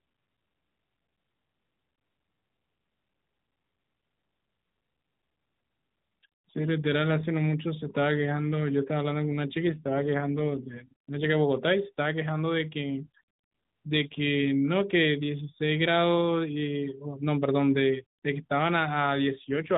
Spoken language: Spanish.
Sí, literal, hace no mucho se estaba quejando, yo estaba hablando con una chica y se estaba quejando de una chica de Bogotá y se estaba quejando de que de que no, que 16 grados, eh, oh, no, perdón, de, de que estaban a, a 18,